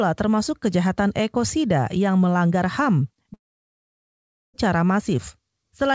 termasuk kejahatan ekosida yang melanggar HAM secara masif. Selain